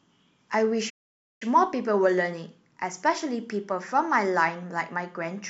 I wish more people will learn it especially people from my line like my grandchildren